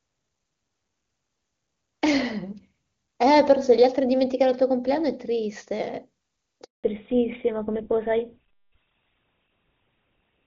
Eh, però se gli altri dimenticano il tuo compleanno è triste. Cioè, tristissima come cosa. E